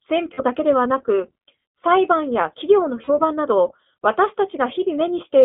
選挙だけではなく、裁判や企業の評判など、私たちが日々目にして